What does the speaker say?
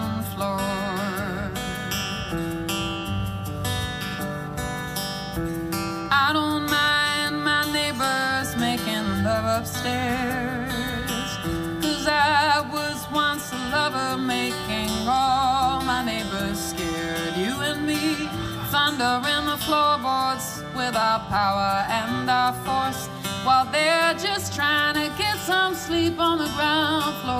floor. I don't mind my neighbors making love upstairs. Cause I was once a lover making all my neighbors scared. You and me, thunder in the floorboards with our power and our force. While they're just trying to get some sleep on the ground